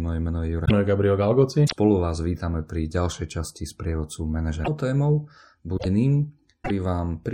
moje meno je meno je Gabriel Galgoci. spolu vás vítame pri ďalšej časti prievodcu manažera. témou podriadeným, ktorý vám